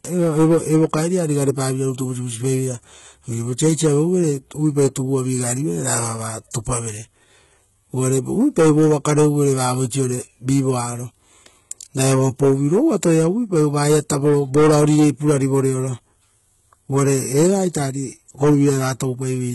evo pura ia ari garepa vira rutu vusivusi paiveira. Oire vosa eisi aueuvere, uvuipau ra tuvu avi gae rivere ra eva vatupavere. Uvare uvuipau raa vova kareuvere vavoisore vii. Voaro, raa evoa pouvirou atoia. Uvuipau ra vaia vo raori purari voreoro, uva evaa ari eva goruvira toupaiveira.